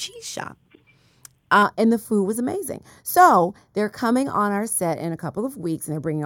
cheese shop. Uh, and the food was amazing. So they're coming on our set in a couple of weeks and they're bringing